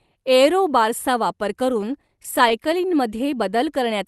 aero बार्सचा वापर करून सायकलींमध्ये बदल करण्यात